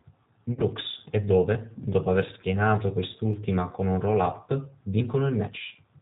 Brooks e dove, dopo aver schienato quest'ultima con un roll-up, vincono il match.